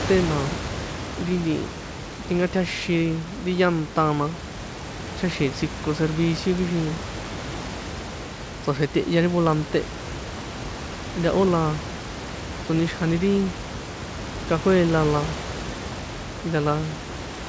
na ri nti tinkatjiaxin ri llanta na ticháxi̱n tsjiko servicio kixin tsꞌaxrjetehya ri volante e, ntahó la tsonixjani ri cajuela la nta la